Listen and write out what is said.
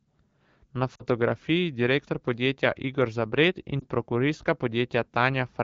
Na fotografiji direktor podjetja Igor Zabret in prokuristka podjetja Tanja